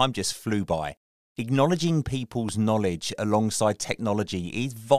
Time just flew by. Acknowledging people's knowledge alongside technology is